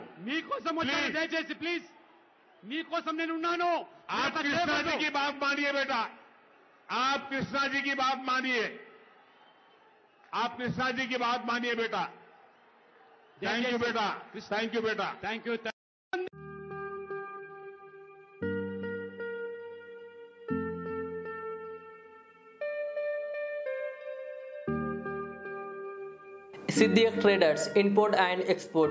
मी को समझ जैसे प्लीज మీకోసం ने आप कृष्णा जी की बात मानिए बेटा आप कृष्णा जी की बात मानिए आप कृष्णा जी की बात मानिए बेटा थैंक यू बेटा थैंक यू बेटा thank you Siddhi traders import and export